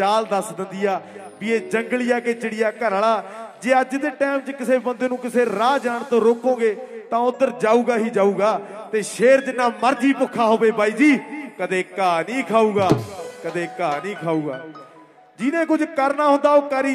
ਚਾਲ ਦੱਸ ਦਿੰਦੀ ਆ ਵੀ ਇਹ ਜੰਗਲੀ ਆ ਕੇ ਚਿੜੀਆ ਘਰ ਵਾਲਾ ਜੇ ਅੱਜ ਦੇ ਟਾਈਮ 'ਚ ਕਿਸੇ ਬੰਦੇ ਨੂੰ ਕਿਸੇ ਰਾਹ ਜਾਣ ਤੋਂ ਰੋਕੋਗੇ ਤਾਂ ਉਧਰ ਜਾਊਗਾ ਹੀ ਜਾਊਗਾ ਤੇ ਸ਼ੇਰ ਜਿੰਨਾ ਮਰਜ਼ੀ ਭੁੱਖਾ ਹੋਵੇ ਬਾਈ ਜੀ ਕਦੇ ਘਾਹ ਨਹੀਂ ਖਾਊਗਾ ਕਦੇ ਘਾਹ ਨਹੀਂ ਖਾਊਗਾ ਜਿਹਨੇ ਕੁਝ ਕਰਨਾ ਹੁੰਦਾ ਉਹ ਕਰੀ